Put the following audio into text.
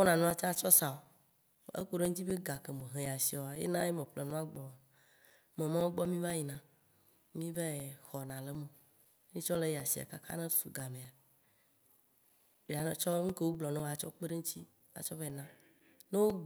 kpona nua tsã atsɔ sa o. Eku ɖe eŋti be ga ke me he yi asia oa yena ye me ƒle nua gbɔ o, me mawo gbɔ mì va yi xɔna le eme, ne tsɔ le yi asia kakaka ne su gamea yeatsɔ ŋke wo gblɔ nawoa kpe ɖe eŋti atsɔ va yi na. Ne wo